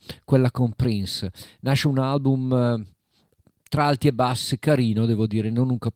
quella con Prince nasce un album eh, tra alti e bassi, carino, devo dire, non un